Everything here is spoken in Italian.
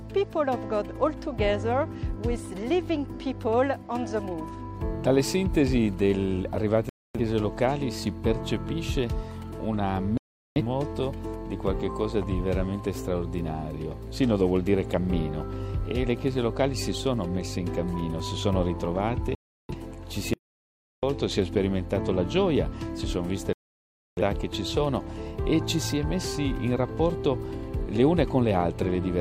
people of God together with living people on the move. Dalle sintesi del, arrivate chiese locali si percepisce una messa moto di qualcosa di veramente straordinario. Sinodo vuol dire cammino e le chiese locali si sono messe in cammino, si sono ritrovate ci si ascolto, si è sperimentato la gioia, si sono viste che ci sono e ci si è messi in rapporto le une con le altre le